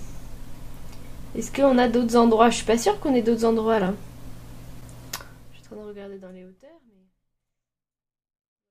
Est-ce qu'on a d'autres endroits Je suis pas sûre qu'on ait d'autres endroits, là. Je suis en train de regarder dans les hauteurs, mais...